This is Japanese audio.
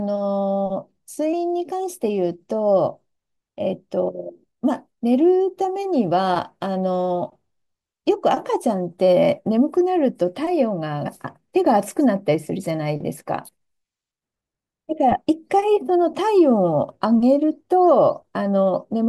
のー睡眠に関して言うと、えっと、まあ、寝るためには、あのーよく赤ちゃんって眠くなると体温が、が、あ手が熱くなったりするじゃないですか。だから、一回その体温を上げると、あの、眠